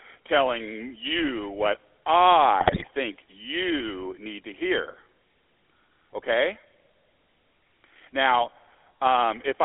telling you what I think you need to hear. Okay? Now, um, if